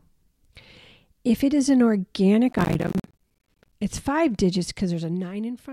If it is an organic item, it's five digits because there's a nine in front